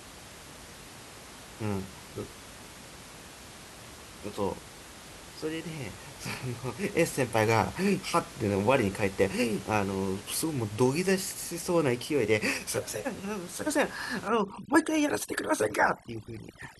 うん。そう。それで、その、S 先輩が、はっての我に返って、あの、すごいもう土下座しそうな勢いで、すいません、あのすいません、あの、もう一回やらせてくれませんかっていう風に